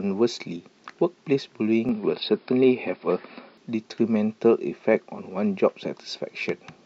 conversely workplace bullying will certainly have A detrimental effect on one's job satisfaction